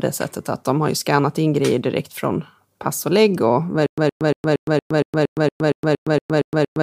det sättet att de har ju skannat in grejer direkt från pass och lägg och